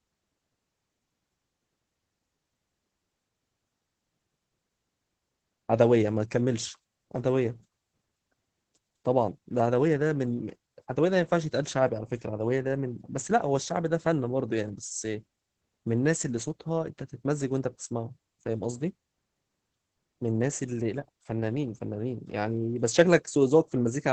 عدوية ما تكملش عدوية طبعا العدوية ده من العدوية ده ما ينفعش يتقال شعبي على فكرة العدوية ده من بس لا هو الشعب ده فن برضه يعني بس من الناس اللي صوتها انت تتمزج وانت بتسمعه فاهم قصدي؟ من الناس اللي لا فنانين فنانين يعني بس شكلك سو- ذوقك في المزيكا